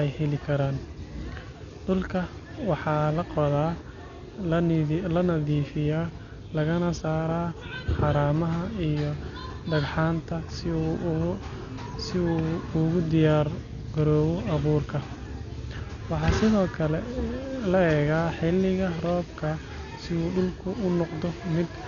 ay heli karaan. Dhulka waxaa la qodaa, la nadiifiyaa lagana saaraa haramaha iyo dhagxaanta si uu ugu diyaar garoobo abuurka. Waxaa sidoo kale la eegaa xilliga roobka si dhulku u noqdo mid